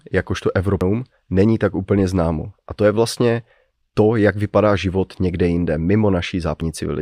jakožto Evropanům, není tak úplně známo. A to je vlastně to, jak vypadá život někde jinde, mimo naší západní